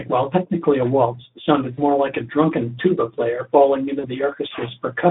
while technically a waltz, sounded more like a drunken tuba player falling into the orchestra's percussion